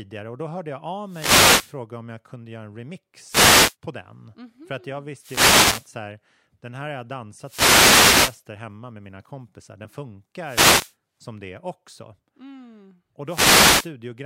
tidigare. Och då hörde jag av mig och frågade om jag kunde göra en remix på den. Mm -hmm. För att jag visste ju liksom att så här, den här har jag dansat på på efterfester hemma med mina kompisar. Den funkar som det också. Mm. Och då har jag en studiogranne